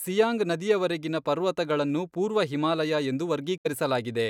ಸಿಯಾಂಗ್ ನದಿಯವರೆಗಿನ ಪರ್ವತಗಳನ್ನು ಪೂರ್ವ ಹಿಮಾಲಯ ಎಂದು ವರ್ಗೀಕರಿಸಲಾಗಿದೆ.